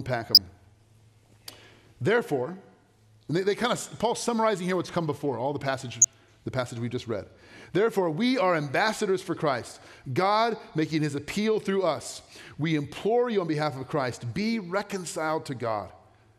unpack them. Therefore, they, they kind of, Paul's summarizing here what's come before, all the passage, the passage we just read. Therefore, we are ambassadors for Christ, God making his appeal through us. We implore you on behalf of Christ, be reconciled to God.